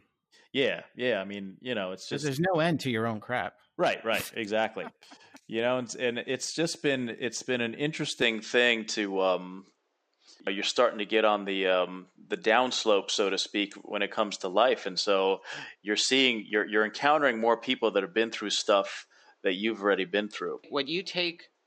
Yeah, yeah. I mean, you know, it's just there's no end to your own crap. Right, right, exactly. you know, and, and it's just been it's been an interesting thing to um, you're starting to get on the um, the downslope, so to speak, when it comes to life, and so you're seeing you're you're encountering more people that have been through stuff that you've already been through. What you take